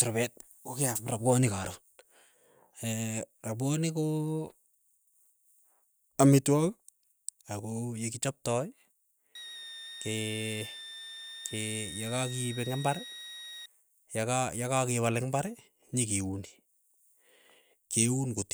rupet kokeaam rapwonik karon, rapwonik ko amitwogik ako yekichaptoi ke- ke yakakiip eng' imbar, yeka yekakepol eng' imbar, nyikiuni, keun